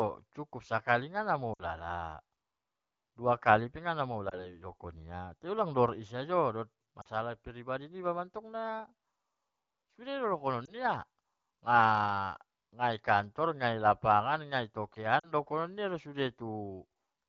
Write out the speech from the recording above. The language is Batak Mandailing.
i. cukup sakali nangnamua ulala dua kali pe nangnamua ulala, tai ulang dor i sajo dohot maslah pribadi niba mantong sude do nai dongkonon nia, nai kantor nai lapangan nai toke an dongkonon nia do sude tu